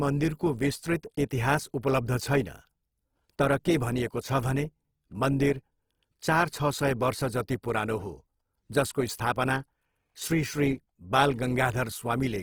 मन्दिरको विस्तृत इतिहास उपलब्ध छैन, तर के भनिएको छ भने, मन्दिर चार, छ सय वर्ष जति पुरानो हो, जसको स्थापना श्री श्री बालगङ्गाधर स्वामीले